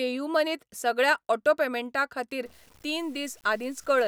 पेयूमनी त सगळ्या ऑटो पेमेंटां खातीर तीन दीस आदींच कऴय.